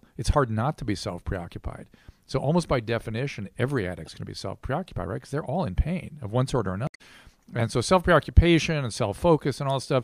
it's hard not to be self-preoccupied so almost by definition, every addict's going to be self-preoccupied, right? Because they're all in pain of one sort or another. And so self-preoccupation and self-focus and all stuff,